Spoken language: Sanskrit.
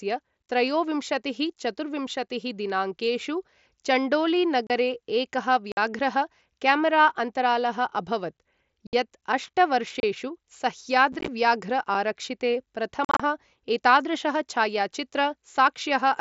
त्रयोविंशतिः, चतुर्विंशतिः दिनाङ्केषु चण्डोली नगरे एकः व्याघ्रः कॅमेरा अन्तरालः अभवत्, यत् अष्ट वर्षेषु सह्याद्रि व्याघ्र आरक्षिते प्रथमः एतादृशः छायाचित्र साक्ष्यः